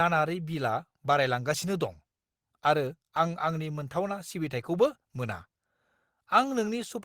दानारि बिलआ बारायलांगासिनो दं, आरो आं आंनि मोनथावना सिबिथाइखौबो मोना। आं नोंनि